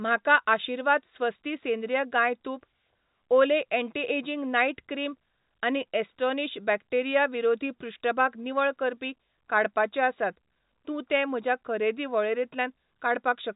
म्हाका आशीर्वाद स्वस्ति सेंद्रीय गाय तूप, ओले एंटी एजिंग नाईट क्रीम आनी ॲस्टोनिश बॅक्टेरिया विरोधी पृष्ठभाग निवळ करपी काडपाचे आसात, तूं ते म्हज्या खरेदी वळेरेंतल्यान काडपाक